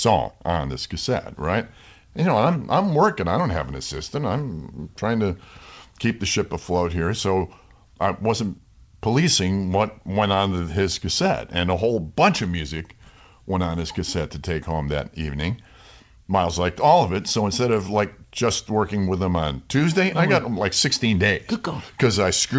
song on this cassette, right? You know, I'm I'm working. I don't have an assistant. I'm trying to keep the ship afloat here. So I wasn't policing what went on his cassette, and a whole bunch of music went on his cassette to take home that evening. Miles liked all of it, so instead of like just working with him on Tuesday, I got like 16 days because I screwed